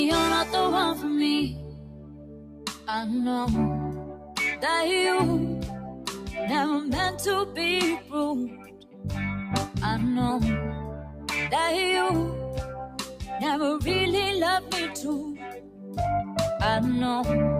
you're not the one for me I know that you Never meant to be rude I know that